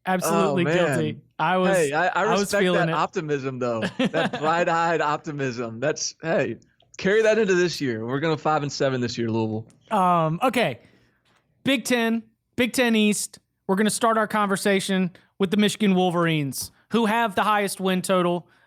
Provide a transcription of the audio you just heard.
Absolutely oh, guilty. I was. Hey, I, I, I was feeling that it. optimism, though. That bright-eyed optimism. That's hey carry that into this year. We're going to five and seven this year, Louisville. Um, okay. Big Ten, Big Ten East. We're going to start our conversation with the Michigan Wolverines, who have the highest win total